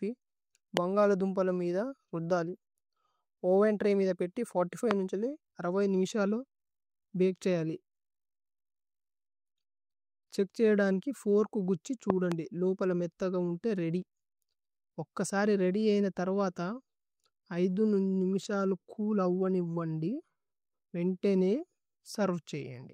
ഭന്ഗല ധുമ്പല നുമിദ രുധലി। ഓവേന് ത്രൈ മിദ പേത്തി ഇന്ജലി, അരവൈ നുമിശ ലോ ബകേ ഛയലേ। ഛ്ഹക് ഛയലേ ധുമ്പല നുമിദ വോര്കു കുഛി ഛുദന്ദി। ലോപല മേത്ഥ ഗൌന്ദേ രേഅദ്യ്। ഓക സരി രേഅദ്യ് ഏന തവഥ। ഐധു നുമിശ ലോ ചൂല് അവനിവ്വദി। വേന്തേ നേ സരു ഛയനേ।